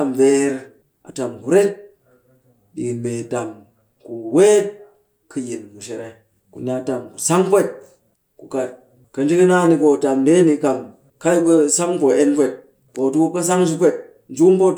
tam veer. A tam kuret ɗikin mee tam ku weet kɨ yil mushere, ku ni a tam ku sang pwet. Ku kat ka nji ka naa ni poo tam ndeeni kam, kai ɓe sang poo en pwet. Pootukup ka sang shi pwet, njkum pootukup,